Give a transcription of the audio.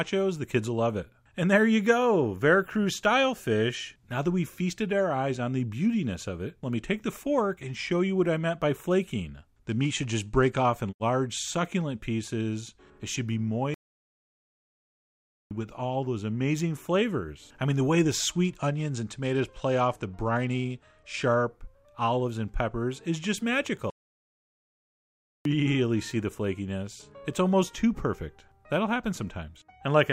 nachos. The kids will love it. And there you go, Veracruz style fish. Now that we've feasted our eyes on the beautiness of it, let me take the fork and show you what I meant by flaking. The meat should just break off in large, succulent pieces. It should be moist with all those amazing flavors. I mean, the way the sweet onions and tomatoes play off the briny, sharp, olives and peppers is just magical. really see the flakiness. It's almost too perfect. That'll happen sometimes. And like I